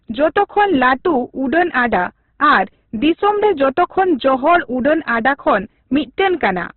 ᱡᱚᱛᱚᱠᱷᱚᱱ ᱞᱟᱹᱴᱩ ᱩᱰᱟᱹᱱ ᱟᱰᱟ ᱟᱨ ᱫᱤᱥᱚᱢ ᱨᱮ ᱡᱚᱛᱚᱠᱷᱚᱱ ᱡᱚᱦᱚᱲ ᱩᱰᱟᱹᱱ ᱟᱰᱟ ᱠᱷᱚᱱ ᱢᱤᱫᱴᱟᱝ ᱠᱟᱱᱟ ᱾